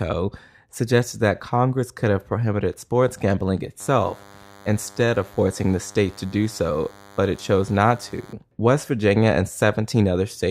suggested that Congress could have prohibited sports gambling itself instead of forcing the state to do so but it chose not to. West Virginia and 17 other states